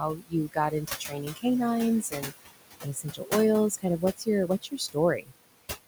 you got into training canines and and essential oils. Kind of what's your what's your story?